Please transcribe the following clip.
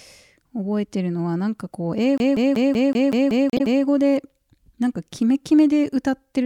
覚えてるのはなんかこう英語でなんかキメキメで歌ってる